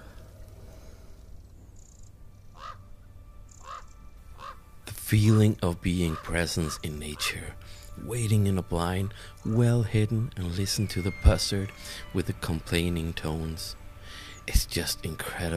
feeling of being present in nature, waiting in a blind, well hidden, and listen to the buzzard with the complaining tones. It's just incredible.